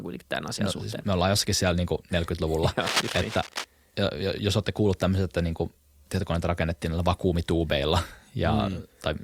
kuitenkin tämän asian no, siis suhteen. Siis me ollaan jossakin siellä niinku niin kuin 40-luvulla, Joo, että niin. jos olette kuullut tämmöisestä, että niin kuin tietokoneita rakennettiin näillä vakuumituubeilla ja, mm. tai